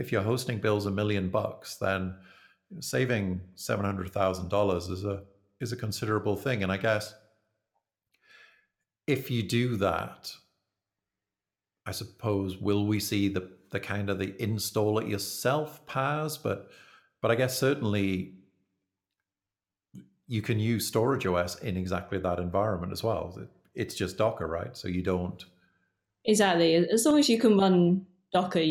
if your hosting bill's a million bucks, then saving $700,000 is a is a considerable thing. And I guess if you do that, I suppose will we see the the kind of the install it yourself paths? But but I guess certainly you can use storage OS in exactly that environment as well. It's just Docker, right? So you don't exactly as long as you can run Docker, you